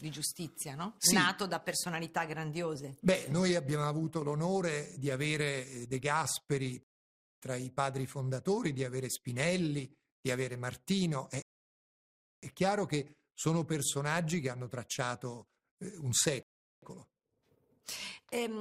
di giustizia, no? sì. nato da personalità grandiose. Beh, noi abbiamo avuto l'onore di avere De Gasperi tra i padri fondatori, di avere Spinelli, di avere Martino. È chiaro che sono personaggi che hanno tracciato eh, un secolo. Eh,